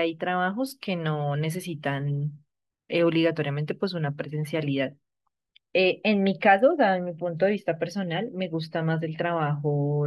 hay trabajos que no necesitan eh, obligatoriamente pues una presencialidad. Eh, en mi caso, o sea, en mi punto de vista personal, me gusta más el trabajo